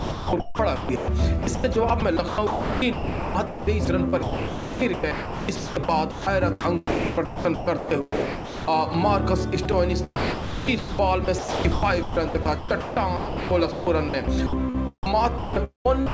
score खड़ा किया इसके जवाब में लखनऊ के तीन विकेट मात्र 23 रन पर ही गिर गए इसके बाद हैरत अंगेज प्रदर्शन करते हुए आ, मार्कस स्टोनिस ने 30 बॉल में 65 रन तथा चट्टान निकोलस ने मात्र 19